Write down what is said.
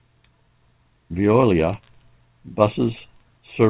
Veolia buses